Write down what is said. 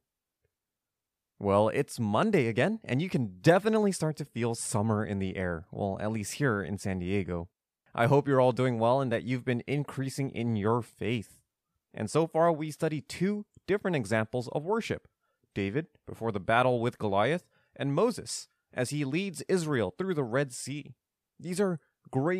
Well, it's Monday again, and you can definitely start to feel summer in the air. Well, at least here in San Diego. I hope you're all doing well and that you've been increasing in your faith. And so far, we studied two different examples of worship David before the battle with Goliath, and Moses as he leads Israel through the Red Sea. These are great